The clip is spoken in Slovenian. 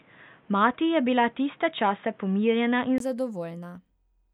Mati je bila tiste čase pomirjena in zadovoljna.